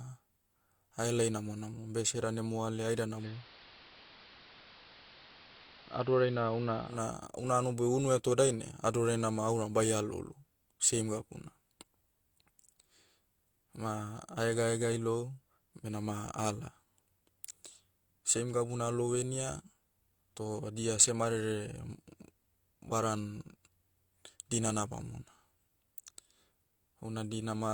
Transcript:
haelai namonamo. Bese dan emoale ai dan amoale. Adoraina houna- houna hanoboi unu heto dainai, adoraina ma auram baia loulo, same gabuna. Ma, ahegaegae lou, benama ala. Same gabuna alou henia, toh dia semarere, varan, dinana bamona. Houna dina ma